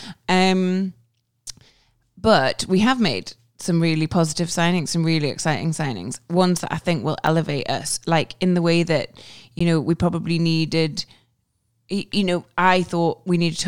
Um, but we have made some really positive signings, some really exciting signings, ones that I think will elevate us, like in the way that, you know, we probably needed – you know, I thought we need a